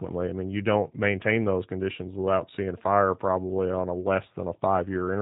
I mean, you don't maintain those conditions without seeing fire probably on a less than a five year